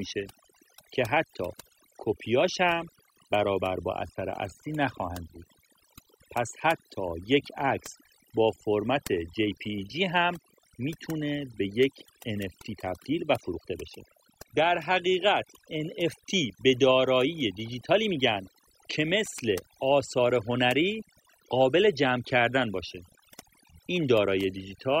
میشه که حتی کپیاش هم برابر با اثر اصلی نخواهند بود پس حتی یک عکس با فرمت JPG e هم میتونه به یک NFT تبدیل و فروخته بشه در حقیقت NFT به دارایی دیجیتالی میگن که مثل آثار هنری قابل جمع کردن باشه این دارایی دیجیتال